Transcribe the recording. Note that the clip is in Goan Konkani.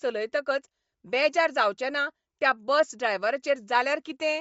चलयतकच बेजार जावचें ना त्या बस ड्रायव्हराचेर जाल्यार कितें!